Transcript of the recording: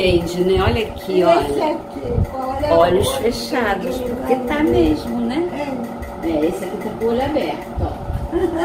entende, né? Olha aqui, olha. olha olhos fechados. Porque tá mesmo, né? É. é, esse aqui tá com o olho aberto, ó.